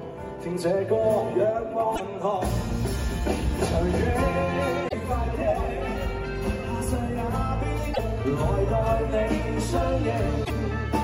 听这歌仰望银河。随影与快艇，下世也必来带你相认，